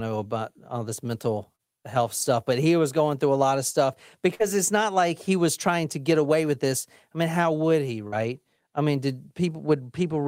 know about all this mental health stuff, but he was going through a lot of stuff because it's not like he was trying to get away with this. I mean, how would he, right? I mean, did people would people